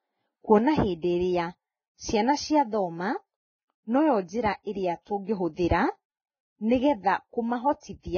kuona hĩndĩ ĩrĩa ciana cia thoma, noyo njĩra ĩrĩa tũngĩhũthĩra nĩ getha kũmahotithia